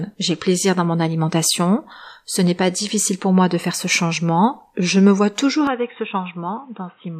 j'ai plaisir dans mon alimentation, ce n'est pas difficile pour moi de faire ce changement, je me vois toujours avec ce changement dans six